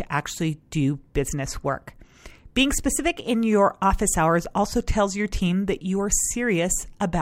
actually do business work. Being specific in your office hours also tells your team that you are serious about